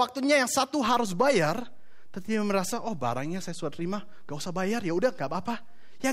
waktunya yang satu harus bayar. Tapi dia merasa, oh barangnya saya sudah terima, gak usah bayar, ya udah gak apa-apa. Ya